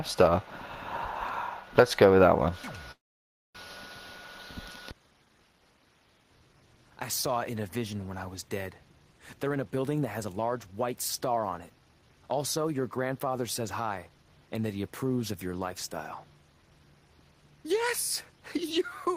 lifestyle. Let's go with that one. I saw it in a vision when I was dead. They're in a building that has a large white star on it. Also, your grandfather says hi, and that he approves of your lifestyle. Yes! You